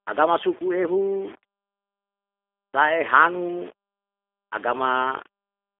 agama suku ehu ta'e hanu agama